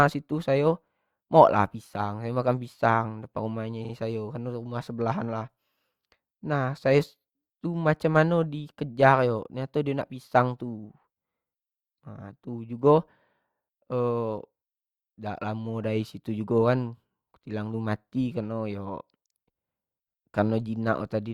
kan, bawa lah pisang sayo makan pisang di umah nyo sayo, kan rumah di sebelah tu lah, nah sayo tu macam mano di kejar nyo rupo nyo dio nak pisang tu, jugo dak lamo dari itu jugo kan, bilang mau mati kareno jinak cam no itu